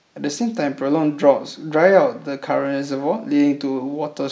at the same time prolonged droughts dry out the current reservoir leading to water